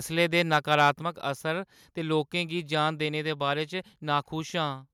फैसले दे नकारात्मक असर ते लोकें गी जान देने दे बारे च नाखुश आं।